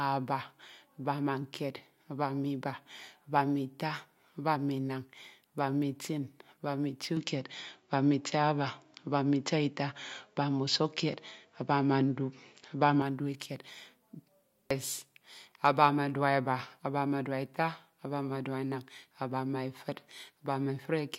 aba. Aba ma kied, aba ma iba, aba ma ita, aba ma inañ, aba ma itin, aba ma ituikied, aba ma itiaba, aba ma itiaita, aba ma usukkied, aba ma ndup. Aba ma dupekied, aba ma dupeba, aba ma dupeta, aba ma dupenañ, aba ma efud, aba ma efudekied,